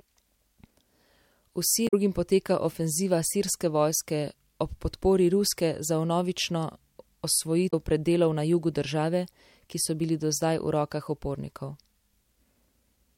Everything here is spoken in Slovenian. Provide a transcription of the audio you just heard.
V Siriji drugim poteka ofenziva sirske vojske ob podpori ruske za vnovično osvojitev predelov na jugu države, ki so bili do zdaj v rokah upornikov.